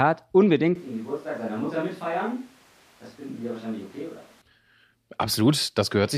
Zitat, unbedingt den Geburtstag seiner Mutter mitfeiern. Das finden wir wahrscheinlich okay, oder? Absolut, das gehört sich